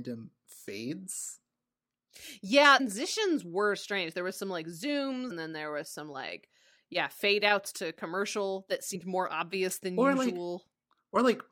random fades. Yeah, transitions were strange. There was some like zooms, and then there was some like yeah fade outs to commercial that seemed more obvious than or, usual. Like, or like